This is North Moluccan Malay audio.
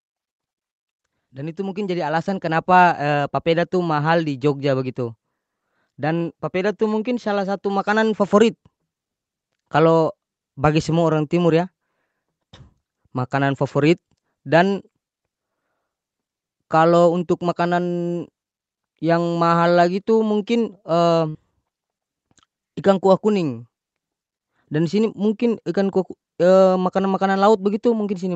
dan itu mungkin jadi alasan kenapa papeda tu mahal di jogja bagitu dan papeda tu mungkin salah satu makanan favorit kalo bagi semua orang timur ya makanan favorit dan kalo untuk makanan yang mahal lagi tu mungkin ikang kua kuning dan di sini mungkin ikan ku makanan-makanan laut bagitu mungkin di sini